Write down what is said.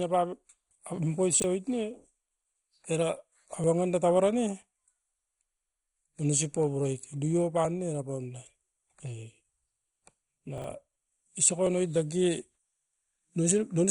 sopapu nimpoisot ne oira awangan detabaran ne tunisi popuroit deu opan ne rapaunda, oke. Na isokonoit dakie